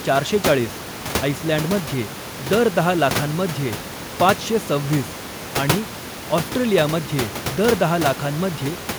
चारशे चाळीस, आइसलँडमध्ये दर दहा लाखांमध्ये पाचशे सव्हीस आणि ऑस्ट्रेलियामध्ये दर दहा लाखांमध्ये